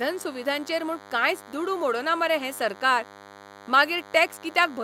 साधनसुविधांचेर म्हूण कांयच दुडू मोडना मरे हें सरकार? मागीर टॅक्स कित्याक